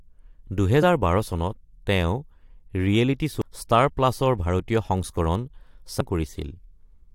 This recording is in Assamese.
২০১২ চনত তেওঁ ৰিয়েলিটি ষ্টাৰ প্লাছৰ ভাৰতীয় সংস্কৰণৰ কৰিছিল।